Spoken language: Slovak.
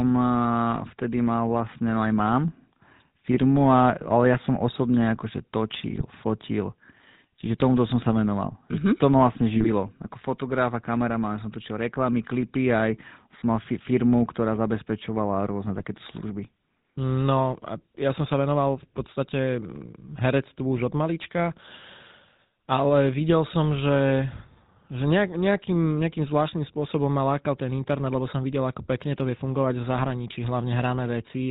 eh, vtedy mal vlastne, no aj mám firmu, a, ale ja som osobne akože točil, fotil. Čiže tomuto som sa venoval. Mm-hmm. To ma vlastne živilo. Ako fotograf a kameraman som točil reklamy, klipy, aj som mal fi- firmu, ktorá zabezpečovala rôzne takéto služby. No, a ja som sa venoval v podstate mm, herectvu už od malička, ale videl som, že že nejak, nejakým, nejakým zvláštnym spôsobom ma lákal ten internet, lebo som videl, ako pekne to vie fungovať v zahraničí, hlavne hrané veci